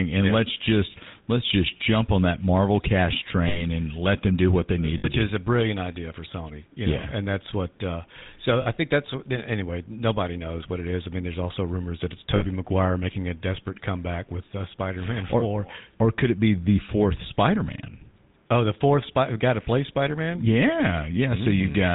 and yeah. let's just let's just jump on that Marvel cash train and let them do what they need. Which is a brilliant idea for Sony, you know, yeah. and that's what. Uh, so I think that's anyway. Nobody knows what it is. I mean, there's also rumors that it's Tobey Maguire making a desperate comeback with uh, Spider-Man or, Four, or could it be the fourth Spider-Man? Oh, the fourth spot got to play Spider Man. Yeah, yeah. Mm-hmm. So you mm-hmm. got